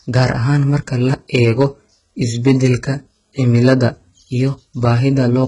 gaar ahaan marka la eego isbeddelka cimilada iyo baahida loo